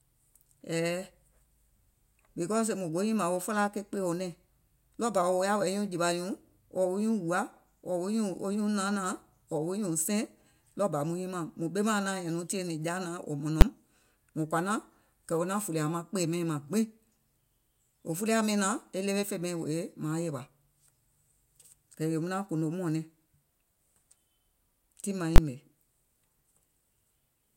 Ɛ̀ɛɛ̀, because sèèùm go nyìmȧŋ wo felaaà ke kpèèuŋ nɛɛ̀ŋ, ɗɔɔ bȧ wò yaȧ wɛ̀i wo nyuùŋ jìwȧ nyùùŋ, wo nyuùŋ wùa ɔ̀ɔ̀ wo nyuùŋ naanȧȧŋ, ɔ̀ɔ̀ wo nyùùŋ sɛɛ̀ŋ, mùŋ ɓemȧuŋ naȧŋ nyɛ̀nuuŋ tìyèe nìŋ jaȧ naȧŋ wò mɔ̀nɔ̀ùm, mùŋ kɔ̀ȧ naȧŋ, kɛ̀ wò naȧŋ fùlìȧ maŋ kpèè mɛɛ̀ŋ maŋ gbiŋ, wò fuliȧ mìŋ naȧŋ, ɗewe fè ɓɛìŋ wèè maaŋ yèwà kɛ̀ yèum naàŋ kùùnò mɔ̀ɔ̀nɛŋ, tiŋ maŋ nyìmè.